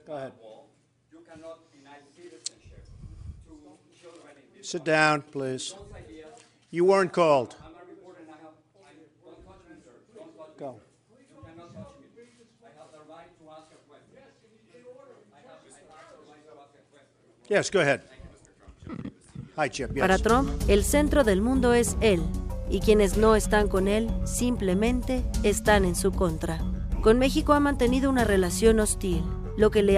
Go ahead. Sit down, please. You weren't called. Go. Yes, Para Trump, el centro del mundo es él, y quienes no están con él simplemente están en su contra. Con México ha mantenido una relación hostil, lo que le